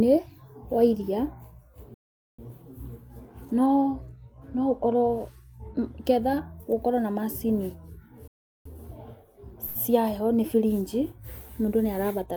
wa iria no ũkorwo ketha gũkorwo na macini cia heho nĩ birinji mũndũ nĩ arabatara